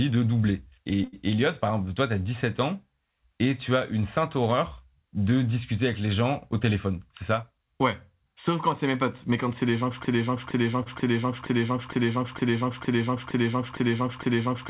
de doubler. Et Elliot, par exemple, toi, tu as 17 ans et tu as une sainte horreur de discuter avec les gens au téléphone, c'est ça Ouais. Sauf quand c'est mes potes. Mais quand c'est des gens que je